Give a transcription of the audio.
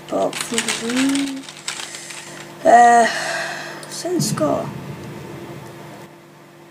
uh, send score.